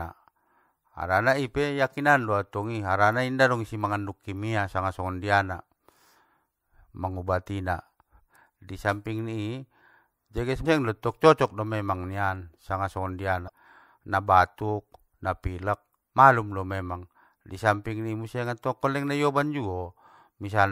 harana ipe yakinan doau tong i, harana inda dong isi mangandung kimia sanga songondiana mangubatina, i sampingni i, deges muse dattong cocok do memang nian sanga songondiana, nabatuk napilek malum do memang, i sampingni i muse attong leng angkon nai oban juo, misalna